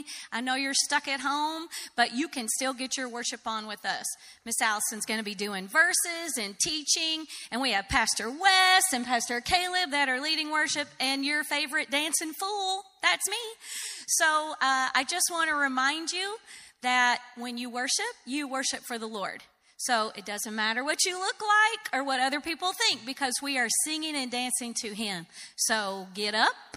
I know you're stuck at home, but you can still get your worship on with us. Miss Allison's going to be doing verses and teaching, and we have Pastor Wes and Pastor Caleb that are leading worship, and your favorite dancing fool, that's me. So uh, I just want to remind you that when you worship, you worship for the Lord. So it doesn't matter what you look like or what other people think because we are singing and dancing to Him. So get up,